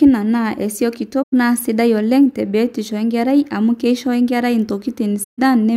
orkina naa isikitok, naa sidan oleng te biotishu enkerai amu keisho enkerai intokitin sidan